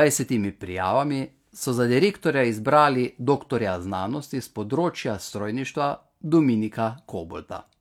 triindvajsetimi prijavami so za direktorja izbrali doktorja znanosti s področja strojništva Dominika Kobolda.